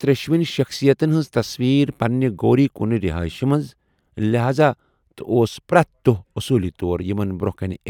ترٛیٚشوٕنی شخصِیَتن ہٕنٛز تصویٖر پنٛنہِ گوری کُن رِہٲیشہِ منٛز لہذا تہٕ اوس پرٛٮ۪تھ دۄہ أصوٗلی طور یِمن برٛونٛہہ کنہِ